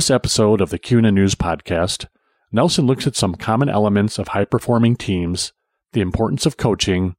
episode of the CUNA News Podcast, Nelson looks at some common elements of high performing teams, the importance of coaching,